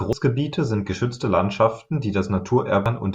Großschutzgebiete sind geschützte Landschaften, die das Naturerbe und